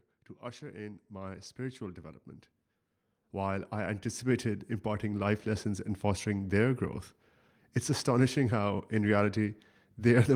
to usher in my spiritual development. While I anticipated imparting life lessons and fostering their growth, it's astonishing how, in reality, they are the